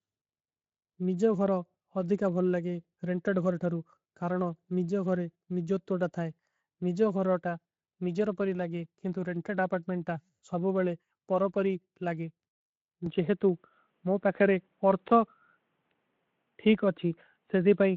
ମିଜ୍ଯୋ ଘରୋ ଅଧିକା ଭଲ ଲଗେ ରେଂଟେଡ ଘର ଥରୂ କାରଣୋ ମିଜ୍ଯୋ ଘରେ ମିଜ୍ଯୋ। ତୋଡା ଥାଈ ମିଜ୍ଯୋ ଘରୋ ତା ମିଜର ପରୀ ଲଗେ କିନ୍ଟୁ ରେଂଟେଡ ଆପାଟ୍ମେଂଟ ତା। ସବଵଲେ ପରପରୀ ଲଗେ ଜହେଂ ତୋ ମୁଝେ ପୈକର ଏକ ଅର୍ଥାକ ଠୀକ ହୋଚୀ ସେଧୀ। ପାଈ